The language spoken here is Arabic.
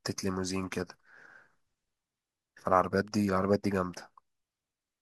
حتة ليموزين كده فالعربيات دي العربيات دي جامدة